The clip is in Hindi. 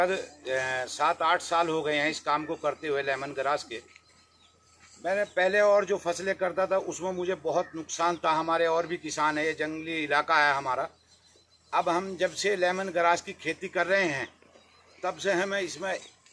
सात आठ साल हो गए हैं इस काम को करते हुए लेमन ग्रास के मैंने पहले और जो फसलें करता था उसमें मुझे बहुत नुकसान था हमारे और भी किसान है ये जंगली इलाका है हमारा अब हम जब से लेमन ग्रास की खेती कर रहे हैं तब से हमें इसमें